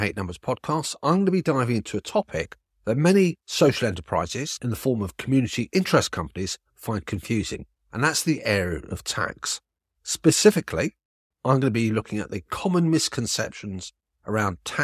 Hate Numbers podcast, I'm going to be diving into a topic that many social enterprises in the form of community interest companies find confusing, and that's the area of tax. Specifically, I'm going to be looking at the common misconceptions around tax